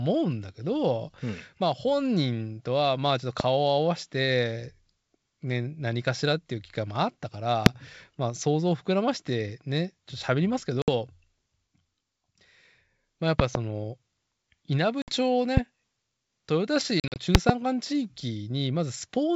思うんだけど、うん、まあ本人とはまあちょっと顔を合わせて、ね、何かしらっていう機会もあったから、まあ想像を膨らましてね、ちょっと喋りますけど、まあやっぱその、稲部町ね、豊田市の中山間地域に、まずスポー